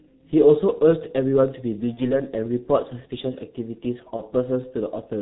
he also urged everyone to be vigilant and report suspicious activities or persons to the